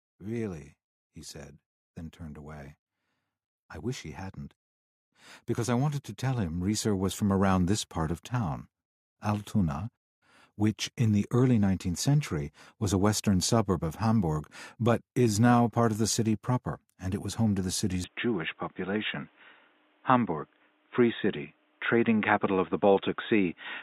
Really, he said, then turned away. I wish he hadn't, because I wanted to tell him Riesser was from around this part of town, Altona, which in the early 19th century was a western suburb of Hamburg, but is now part of the city proper, and it was home to the city's Jewish population. Hamburg, free city, trading capital of the Baltic Sea,